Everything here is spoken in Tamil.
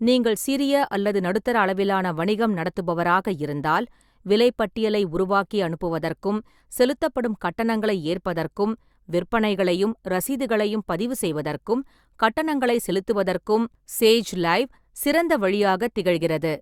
நீங்கள் சிறிய அல்லது நடுத்தர அளவிலான வணிகம் நடத்துபவராக இருந்தால், விலைப்பட்டியலை உருவாக்கி அனுப்புவதற்கும், செலுத்தப்படும் கட்டணங்களை ஏற்பதற்கும், விற்பனைகளையும் ரசீதுகளையும் பதிவுசெய்வதற்கும் கட்டணங்களைச் செலுத்துவதற்கும் சேஜ் லைவ் சிறந்த வழியாகத் திகழ்கிறது.